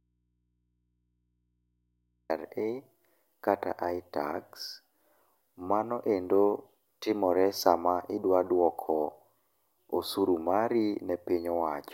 KRA kata itax. Manoendo timore sama idwa duoko osuru mari ne piny owacho.